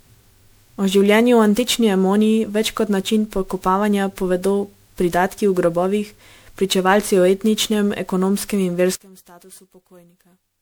O življenju v antični Emoni več kot način pokopavanja povedo pridatki v grobovih, pričevalci o etničnem, ekonomskem in verskem statusu pokojnika.